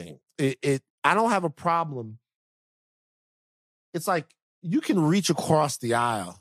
thing. It, it I don't have a problem. It's like you can reach across the aisle,